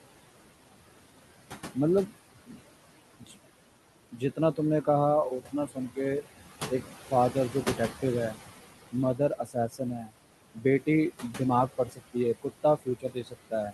मतलब जि, जितना तुमने कहा उतना सुन के एक फादर जो डिटेक्टिव है मदर असैसिन है बेटी दिमाग पढ़ सकती है कुत्ता फ्यूचर दे सकता है